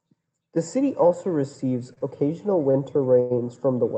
The city also receives occasional winter rains from the